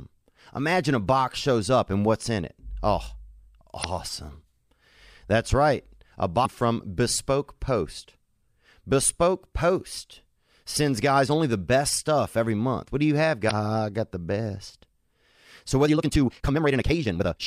Imagine a box shows up and what's in it. Oh, awesome. That's right. A box from Bespoke Post. Bespoke Post sends guys only the best stuff every month. What do you have, Ah, I got the best. So, whether you're looking to commemorate an occasion with a